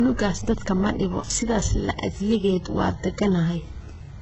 Cunugas dadhka madibo sidhas la ajliged waa dakanyhy.